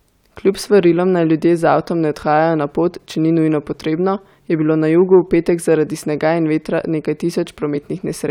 Kljub svarilom, naj ljudje z avtom ne odhajajo na pot, če ni nujno potrebno, je bilo na jugu v petek zaradi snega in vetra nekaj tisoč prometnih